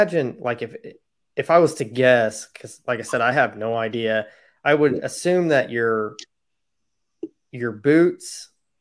imagine like if if I was to guess, because like I said, I have no idea. I would assume that your your boots